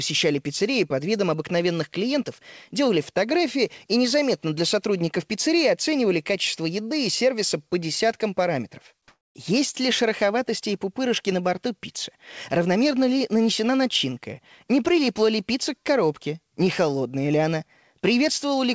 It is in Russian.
посещали пиццерии под видом обыкновенных клиентов, делали фотографии и незаметно для сотрудников пиццерии оценивали качество еды и сервиса по десяткам параметров. Есть ли шероховатости и пупырышки на борту пиццы? Равномерно ли нанесена начинка? Не прилипла ли пицца к коробке? Не холодная ли она? Приветствовал ли